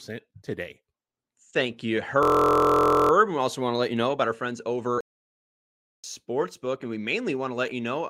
today. Thank you, Herb. We also want to let you know about our friends over Sportsbook. And we mainly want to let you know